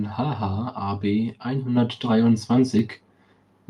HH-AB-einhundertdreiundzwanzig